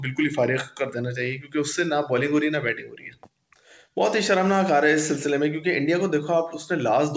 बिल्कुल ही फारिग कर देना चाहिए क्योंकि उससे ना बॉलिंग हो रही है ना बैटिंग हो रही है बहुत ही शर्मनाक आ रहा है इस सिलसिले में क्योंकि इंडिया को देखो आप उसने लास्ट